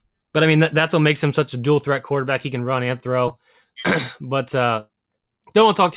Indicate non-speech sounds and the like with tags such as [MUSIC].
but I mean that that's what makes him such a dual threat quarterback. He can run and throw. [CLEARS THROAT] but uh, don't want to talk too